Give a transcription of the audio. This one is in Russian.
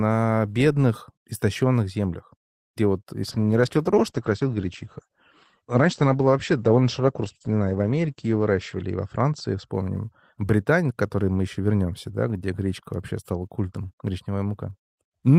на бедных, истощенных землях, где вот если не растет рожь, так растет гречиха. Раньше она была вообще довольно широко распространена. И в Америке ее выращивали, и во Франции, вспомним. Британь, к которой мы еще вернемся, да, где гречка вообще стала культом, гречневая мука.